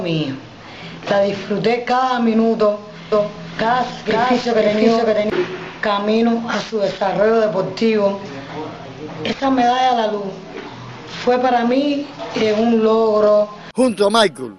mi hijo. La disfruté cada minuto, cada sacrificio que he tenido camino a su desarrollo deportivo. Esta medalla a la luz fue para mí eh, un logro. Junto a Michael